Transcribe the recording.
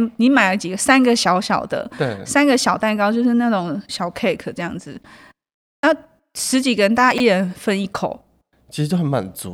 你买了几个，三个小小的，三个小蛋糕，就是那种小 cake 这样子，那十几个人大家一人分一口。其实就很满足